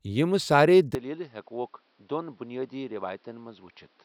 یمہٕ ساریییہ دلیلہٕ ہیكوكھ دو٘ن بٗنِیٲدی ریوایتن منز وٗچھِتھ